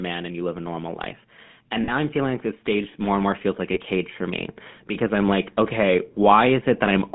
man and you live a normal life. And now I'm feeling like the stage more and more feels like a cage for me because I'm like, okay, why is it that I'm